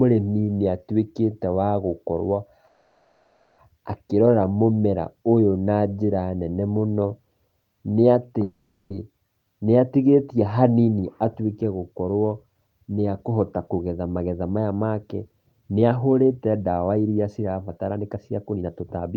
mũrĩmi nĩatuĩkĩte wa gũkorwo, akĩrora mũmera ũyũ na njĩra nene mũno. Nĩatĩ, nĩatigĩtie hanini atuĩke gũkorwo, nĩakũhota kũgetha magetha maya make, nĩahũrĩte ndawa iria cirabataranĩka cia kũnina tũtambi,